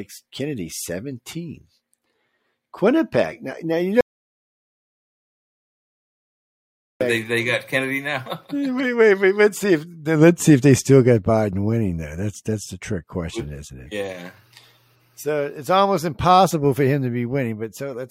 Kennedy 17. Quinnipiac. Now, now you know they, they got Kennedy now. wait, wait, wait. Let's see if let's see if they still got Biden winning though. That's that's the trick question, isn't it? Yeah. So it's almost impossible for him to be winning. But so let's